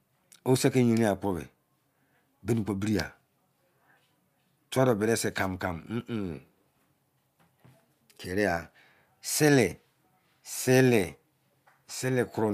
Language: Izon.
bini lepi biri ya tuade ye sa kam tcam kereya, sele sele